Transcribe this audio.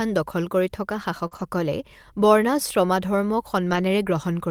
দখল কৰি থকা শাসকসকলে বৰ্ণাশ্ৰমাধৰ্মক সন্মানেৰে গ্ৰহণ